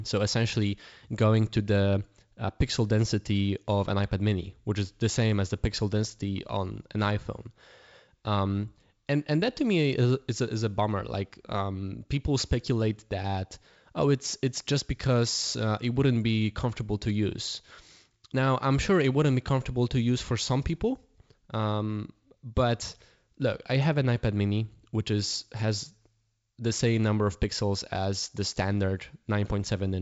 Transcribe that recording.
So essentially going to the uh, pixel density of an iPad mini, which is the same as the pixel density on an iPhone. Um, and, and that to me is, is, a, is a bummer. Like um, people speculate that, oh, it's, it's just because uh, it wouldn't be comfortable to use. Now, I'm sure it wouldn't be comfortable to use for some people, um, but look, I have an iPad mini which is has the same number of pixels as the standard 9.7 inch